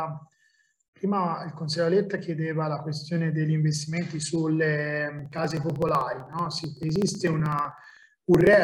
prima il consigliere Letta chiedeva la questione degli investimenti sulle ehm, case popolari, no? esiste una un